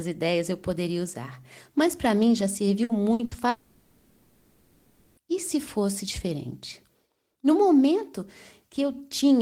ideias eu poderia usar, mas para mim já serviu muito fazer E se fosse diferente? No momento que eu tinha